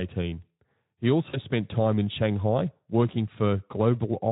2018. He also spent time in Shanghai working for Globaleye,